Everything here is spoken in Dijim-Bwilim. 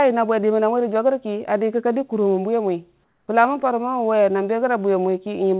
na bwe a dəmən mwi rə dwagər ki adə kəka də kʊlo mən bwi ya mwi fulla mən kau mo mən wʊ na begəra bwi ya mʊki n'yəmbe